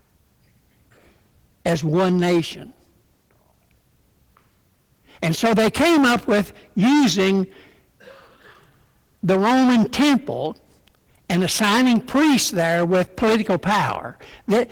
as one nation. And so they came up with using the Roman temple and assigning priests there with political power. The,